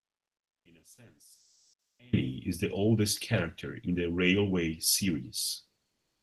Annie is the oldest character in the Railway Series.